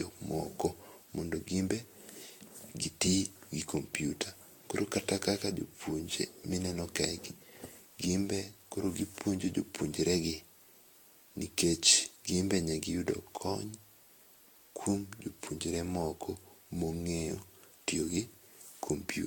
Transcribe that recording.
jok moko mondo gin be giti gi kompiuta. Koro kata mana kaka jopuonj mineno kaegi, gin be koro gipuonjo jopuonjregi nikech gin be ne giyudo kony kuom jopuonjre moko mong'eyo tiyo gi kompiuta.